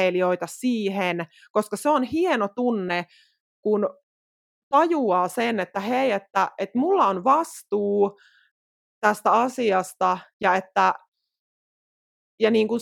urheilijoita siihen, koska se on hieno tunne, kun tajuaa sen, että hei, että, että mulla on vastuu tästä asiasta ja että ja niin kuin